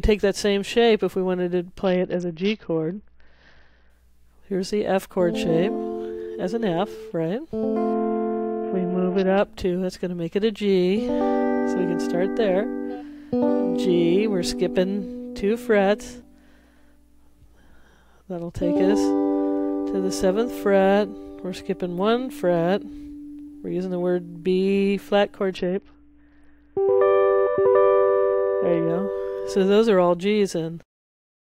take that same shape if we wanted to play it as a G chord. Here's the F chord shape as an F, right? If we move it up to, that's going to make it a G. So we can start there. G, we're skipping two frets. That'll take us to the seventh fret. We're skipping one fret. We're using the word B flat chord shape. There you go. So those are all G's in.